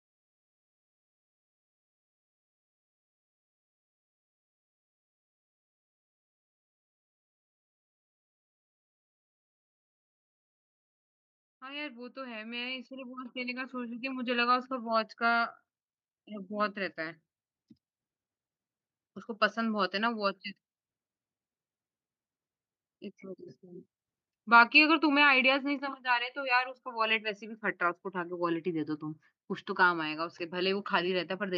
हाँ यार वो तो है मैं इसलिए वॉच देने का सोच रही थी मुझे लगा उसका वॉच का बहुत रहता है उसको पसंद बहुत है ना वॉच इस वजह से बाकी अगर तुम्हें आइडियाज नहीं समझ आ रहे तो यार उसका वॉलेट वैसे भी फट रहा है उसको उठा के वॉलेट ही दे दो तुम कुछ तो काम आएगा उसके भले वो खाली रहता है पर दे